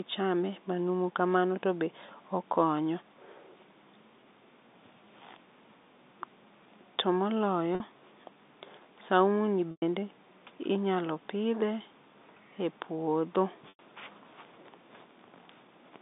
kichame ma numu kamano to be okonyo. To moloyo, saumu ni bende inyalo pidhe e puodho.